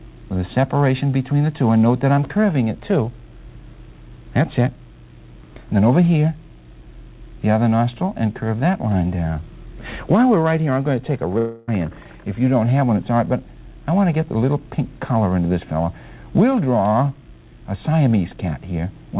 with a separation between the two, and note that I'm curving it too. That's it. And then over here, the other nostril, and curve that line down. While we're right here, I'm going to take a red crayon. If you don't have one, it's all right, but I want to get the little pink color into this fellow. We'll draw a Siamese cat here, one